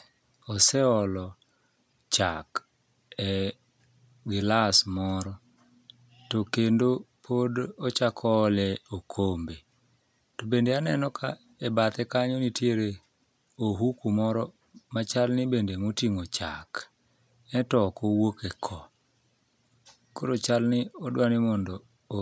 oseolo chak e gilas moro to kendo pod ochako oole okombe to bende aneno ka e bathe kanyo nitiere ohuku moro machal ni bende moting'o chak, ento ok owuok e ko, koro chalni odwa ni mondo